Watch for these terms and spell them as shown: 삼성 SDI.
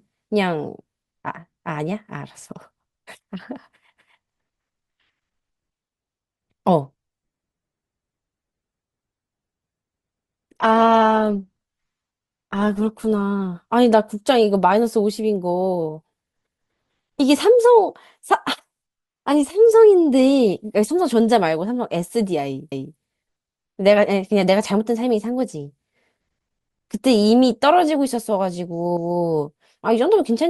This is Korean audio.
그냥, 아, 아, 아니야? 아, 알았어. 어. 아, 아, 그렇구나. 아니, 나 국장 이거 마이너스 50인 거. 이게 삼성, 사, 아니, 삼성인데, 아니, 삼성전자 말고 삼성 SDI. 내가, 아니, 그냥 내가 잘못된 삶이 산 거지. 그때 이미 떨어지고 있었어가지고, 아, 이 정도면 괜찮지